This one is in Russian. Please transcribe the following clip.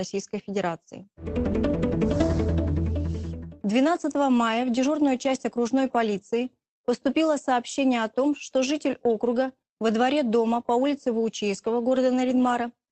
Российской Федерации. 12 мая в дежурную часть окружной полиции поступило сообщение о том, что житель округа во дворе дома по улице Ваучейского города Наринмара